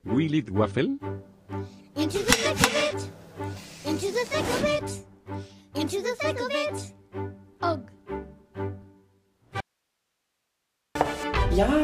Will it waffle? Into the thick of it! Into the thick of it! Into the thick of it! Ugh.